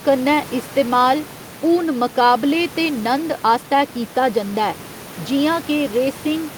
कन्नै इस्तेमाल हून मुकाबले ते नंद आस्तै कीता जंदा ऐ, जि'यां के रेसिंग,